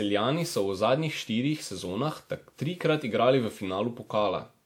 Celjani so v zadnjih štirih sezonah trikrat igrali v finalu pokala.